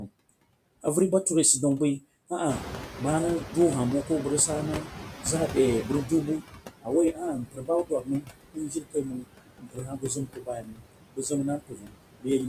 məng avari bature siddan bəi rag su n za bag ra duu bu awoi alah mpar ba huh dwas nam wui jirikaimang mpar huh bəg zim ku bayei mang ba zim nu mpar zəun bag ye yak